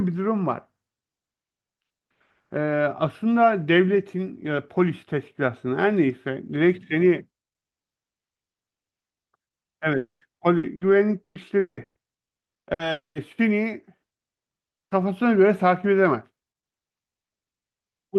bir durum var. Ee, aslında devletin ya da polis teşkilatının her neyse direkt seni evet poli- güvenlik güçleri e, seni kafasına göre takip edemez. Bu